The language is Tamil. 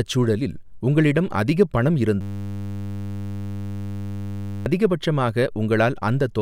சூழலில், உங்களிடம் அதிகப் பணம் இருந்தாலும் அதிகபட்சமாக உங்களால் அந்த